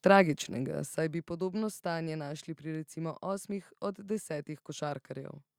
tragičnega, saj bi podobno stanje našli pri recimo osmih od desetih košarkarjev.